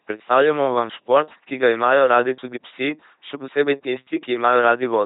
Predstavljamo vam šport, ki ga imajo radi tudi psi, še posebej tisti, ki imajo radi